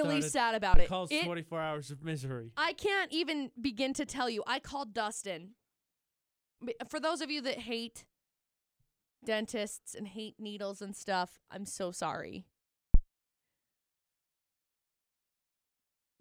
really sad about it. Calls it, 24 hours of misery. I can't even begin to tell you. I called Dustin. For those of you that hate dentists and hate needles and stuff, I'm so sorry.